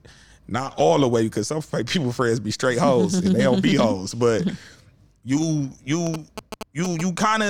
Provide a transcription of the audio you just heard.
not all the way because some people friends be straight hoes and they don't be hoes, but you you you you kind of